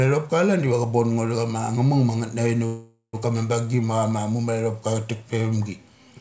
thop ka calan diva ana bon ngo na cha ma ngamngu ma ngeth have navet ka ma bung gi ma ammumathathoka chatek pe vumgi.